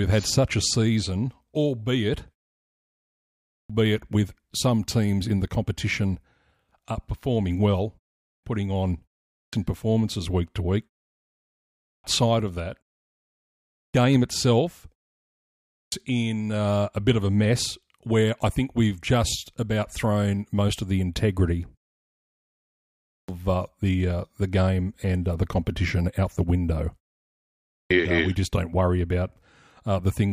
we've had such a season, albeit, albeit with some teams in the competition up performing well putting on decent performances week to week. Outside of that, game itself is in uh, a bit of a mess where I think we've just about thrown most of the integrity of uh, the uh, the game and uh, the competition out the window yeah, yeah. Uh, we just don't worry about uh, the things